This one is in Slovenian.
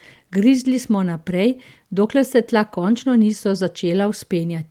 Grizli smo naprej, dokler se tla končno niso začela vzpenjati.